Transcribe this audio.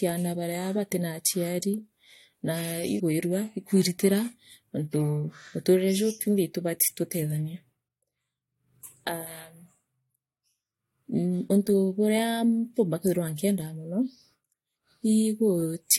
china baaria batina achiari na ii nkigwirua ikwiiritira nontu muturire juu twinthe itubati tuteethanie aa mh mh untu baria mpumba kwithirwa nkiendaa mono ii guchirugurira